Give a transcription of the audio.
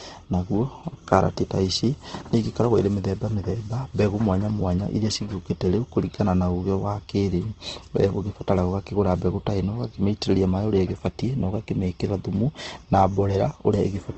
Naguo karati ta ici nĩigĩkoragwo irĩ mĩthemba mĩthemba, mbegũ mwanya mwanya iria cigĩũkĩte rĩu kũringana na ũgĩ wa kĩrĩu, kũrĩa ũrabatara kũgũra mbegũ ta ĩno ũgakĩmĩitĩrĩria maaĩ ũrĩa ĩgĩbatiĩ, na ũgakĩmĩkĩra thumu na mborera ũrĩa ĩgĩbatiĩ,